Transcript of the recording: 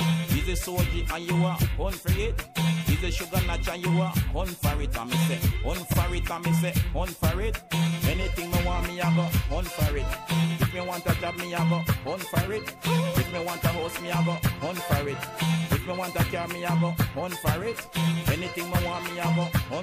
Is it Soji and you are on for it? Is it Sugar Natch and you are on for it? And me say, on for it, and me say, on for it. Anything me want, me a go on for it me want a job, me a go hunt for it. If me want a house, me a go hunt for it. If me want a car, me a go hunt for it. Anything me want, me a go hunt